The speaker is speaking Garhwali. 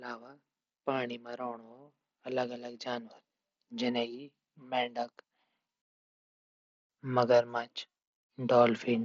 अलावा पाणी मा रौण वल अलग अलग जानवर जनई मेढक मगरमच्छ डाल्फिन